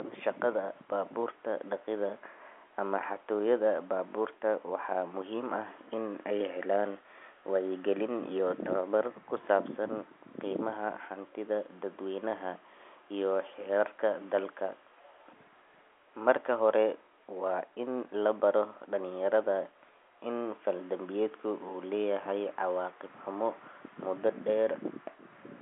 shaqada baaburta daqidda ama xatooyada baaburta waxaa muhiim ah in ey helaan wacyigalin iyo toobar kusaabsan qeymaha hantida dadweynaha iyo xirarka dalka. Marka hore waan in labaro dalinyarada in faldambiyeedku uu leeyahy cawaaqib xumo muda deer